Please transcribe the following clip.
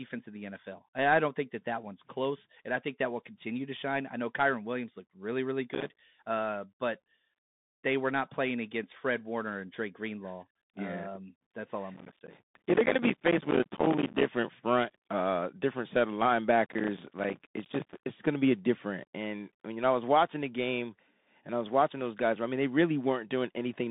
defense in the NFL. I, don't think that that one's close, and I think that will continue to shine. I know Kyren Williams looked really, really good, uh, but they were not playing against Fred Warner and Dre Greenlaw. Yeah. Um, that's all I'm going to say. they're going to be faced with a totally different front, uh, different set of linebackers. Like it's just it's going to be a different. And when you know, I was watching the game and I was watching those guys. I mean, they really weren't doing anything